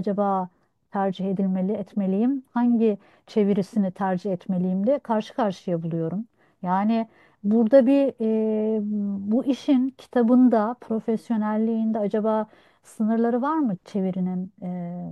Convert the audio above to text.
acaba tercih edilmeli, etmeliyim? Hangi çevirisini tercih etmeliyim de karşı karşıya buluyorum. Yani Burada bir e, bu işin kitabında, profesyonelliğinde acaba sınırları var mı çevirinin? E,